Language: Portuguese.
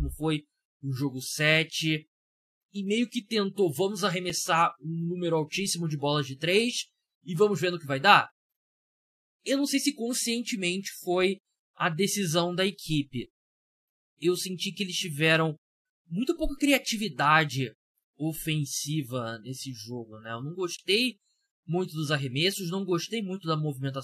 como foi o jogo 7, e meio que tentou, vamos arremessar um número altíssimo de bolas de 3 e vamos ver no que vai dar. Eu não sei se conscientemente foi a decisão da equipe. Eu senti que eles tiveram muito pouca criatividade ofensiva nesse jogo, né? Eu não gostei muito dos arremessos, não gostei muito da movimentação